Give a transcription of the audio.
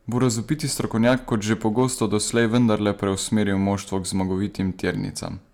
Bo razvpiti strokovnjak kot že pogosto doslej vendarle preusmeril moštvo k zmagovitim tirnicam?